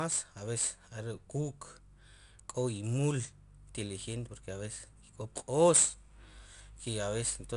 mas are' wu kuk k'o imul inteligente porque a veces ik'o pq'ooj porque entonces